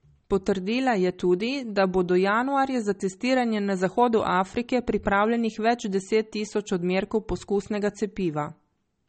Potrdila je tudi, da bo do januarja za testiranje na zahodu Afrike pripravljenih več deset tisoč odmerkov poskusnega cepiva.